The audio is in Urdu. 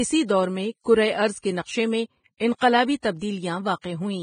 اسی دور میں کرۂ ارض کے نقشے میں انقلابی تبدیلیاں واقع ہوئیں ۔